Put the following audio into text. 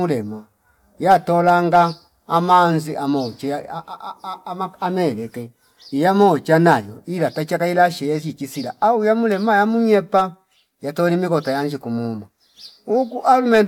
mulemo yatolanga ama manzi amochia amak amaelek iyamo chana nayo ila tacha kaileshe sichi chisila au yamulema yamuyepa yatolime kutoya yanji kumuma uku alumondo